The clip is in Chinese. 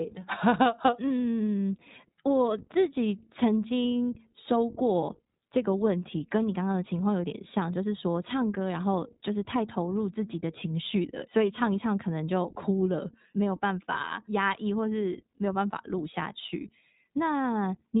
的。嗯，我自己曾经收过。这个问题跟你刚刚的情况有点像，就是说唱歌，然后就是太投入自己的情绪了，所以唱一唱可能就哭了，没有办法压抑，或是没有办法录下去。那你